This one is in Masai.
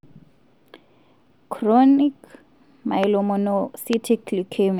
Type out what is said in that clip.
Chronic myelomonocytic leukemia